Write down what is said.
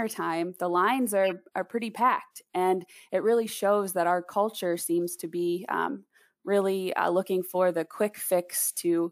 time, the lines are, are pretty packed. And it really shows that our culture seems to be um, really uh, looking for the quick fix to